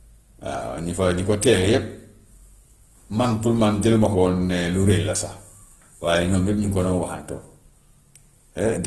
waaw ñi fa ñi ko teewee yëpp, man pour man jëluma ko woon ne lu rëy la sax, waaye ñoom yëpp ñu ngi ko doon waxantoo. Ah